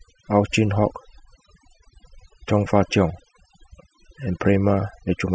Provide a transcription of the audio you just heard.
Ow Chin Hock Chong Fah Cheong and Prema